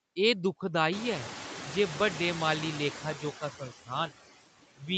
एह् दुखदाई ऐ जे बड्डे माली लेखा-जोखा संस्थान